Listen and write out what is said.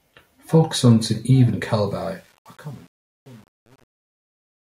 Folk songs in Ewe and Kabye, are common, Fon and Yoruba